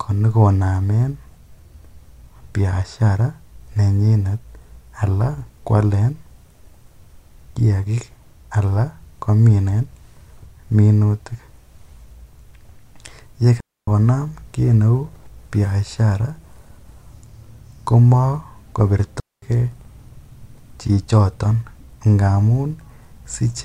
konyokonamen biashara nenyinet alaan kwalen kiakik alaan koominen minutik, yekakonam kiit neuu biashara komokobirtoke chichoton amun siche